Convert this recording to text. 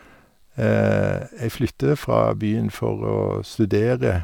Jeg flytta fra byen for å studere.